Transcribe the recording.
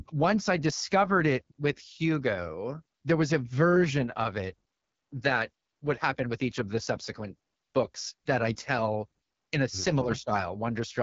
once I discovered it with Hugo, there was a version of it that would happen with each of the subsequent books that I tell in a mm-hmm. similar style: Wonderstruck,